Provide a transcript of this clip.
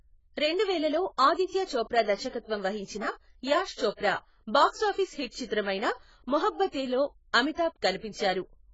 రెండువేలలో ఆదిత్య చోప్రా దర్శకత్వం వహించిన Yash Chopra box office hit చిత్రమైన మొహబ్బతేలో అమితాబ్ కనిపించారు.